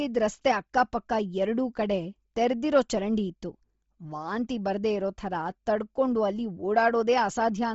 ರಸ್ತೆ ಅಕ್ಕಪಕ್ಕ ಎರ್ಡೂ ಕಡೆ ತೆರ್ದಿರೋ ಚರಂಡಿ ಇತ್ತು, ವಾಂತಿ ಬರ್ದೇ ಇರೋ ಥರ ತಡ್ಕೊಂಡು ಅಲ್ಲಿ ಓಡಾಡೋದೇ ಅಸಾಧ್ಯ